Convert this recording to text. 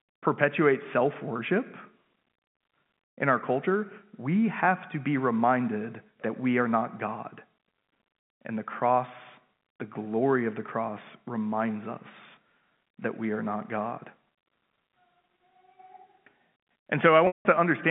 perpetuate self worship in our culture, we have to be reminded that we are not God. And the cross, the glory of the cross, reminds us that we are not God. And so I want to understand